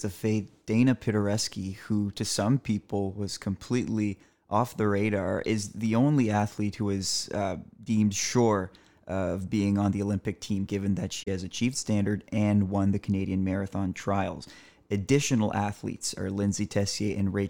of fate, Dayna Pidhoresky, who to some people was completely off the radar, is the only athlete who is uh, deemed sure of being on the Olympic team, given that she has achieved standard and won the Canadian marathon trials additional athletes are Lyndsay Tessier and Rachel